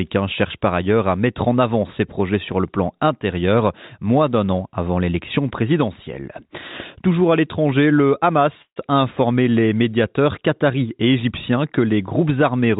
américain cherche par ailleurs à mettre en avant ses projets sur le plan intérieur, moins d'un an avant l'élection présidentielle. Toujours à l'étranger, le Hamas a informé les médiateurs qatari et égyptiens que les groupes armés